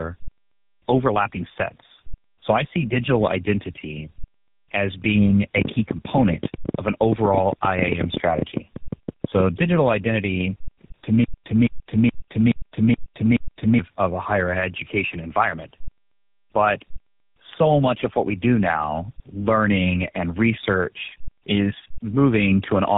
overlapping sets. So I see digital identity as being a key component of an overall IAM strategy. So digital identity to me, of a higher education environment, but so much of what we do now, learning and research, is moving to an